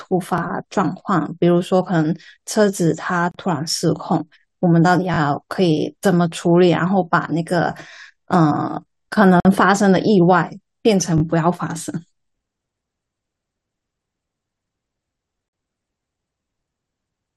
突发状况，比如说可能车子它突然失控，我们到底要可以怎么处理，然后把那个呃可能发生的意外变成不要发生。